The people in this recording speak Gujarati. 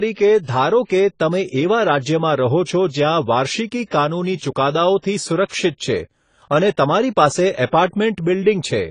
તરીકે, ધારો કે તમે એવા રાજ્યમાં રહો છો જ્યાં વાર્ષિકી કાનૂની ચુકાદાઓથી સુરક્ષિત છે અને તમારી પાસે એપાર્ટમેન્ટ બિલ્ડિંગ છે.